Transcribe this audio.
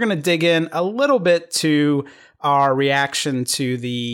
going to dig in a little bit to our reaction to the,